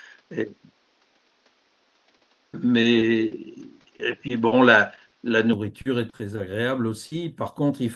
Et- mais et puis bon, la, la nourriture est très agréable aussi. Par contre, il